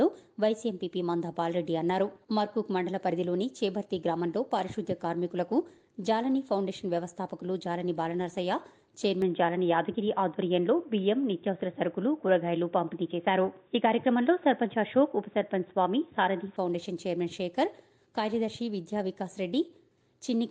వైసీఎంపీపీ MPP Manda Balareddy అన్నారు మర్కూక్ మండల పరిధిలోని చేబర్తి గ్రామంలో పారిశుద్ధ్య కార్మికులకు జాలని ఫౌండేషన్ వ్యవస్థాపకులు జాలని బాలనరసయ్య చైర్మన్ జాలని యాదగిరి ఆధ్వర్యంలో బియ్యం నిత్యావసర సరుకులు కూరగాయలు పంపిణీ చేశారు ఈ కార్యక్రమంలో సర్పంచ్ అశోక్ ఉప సర్పంచ్ స్వామి సారథి ఫౌండేషన్ చైర్మన్ శేఖర్ కార్యదర్శి విద్యా వికాస్ రెడ్డి చిన్ని